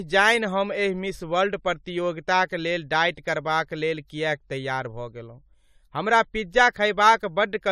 जानि हम एहि मिस वर्ल्ड प्रतियोगिताक लेल डाइट करबालेल किएक तैआर भऽ गेलहुँ। हमरा पिज्जा खयबा क बड्ड